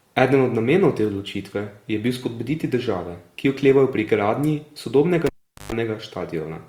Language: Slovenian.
Eden od namenov te odločitve je bil spodbuditi države, ki oklevajo pri gradnji sodobnega nacionalnega štadiona.